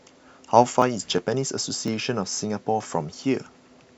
how far is Japanese Association of Singapore from here